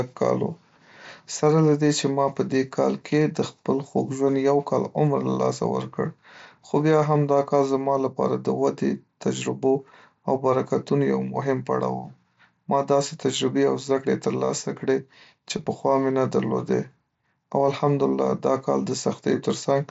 ډک کال و. سره له دې چې ما په دې کال کې د خپل خوږ ژوند یو کال عمر له لاسه ورکړ، خو بیا هم دا کال زما لپاره د ودې، تجربو او برکتونو یو مهم پړاو و. ما داسې تجربې او زده‌کړې ترلاسه کړې چې پخوا مې نه درلودې او الحمد لله، دا کال د سختیو تر څنګ